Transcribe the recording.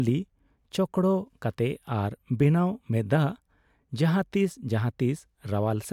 ᱱᱟᱞᱤ ᱪᱳᱠᱲᱳ ᱠᱟᱛᱮ ᱟᱨ ᱵᱮᱱᱟᱣ ᱢᱮᱸᱛᱫᱟᱜ ᱡᱟᱦᱟᱛᱤᱥ ᱡᱟᱦᱟᱛᱤᱥ ᱨᱟᱣᱟᱞ